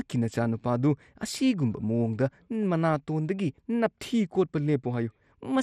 ꯅꯆꯥꯅꯨꯄꯥꯗꯨ ꯑꯁꯤꯒꯨꯝꯕ ꯃꯑꯣꯡꯗ ꯃꯅꯥꯇꯣꯟꯗꯒꯤ ꯅꯞꯊꯤ ꯀꯣꯠꯄ ꯂꯦꯞꯄꯨ ꯍꯥꯏꯌꯨ꯫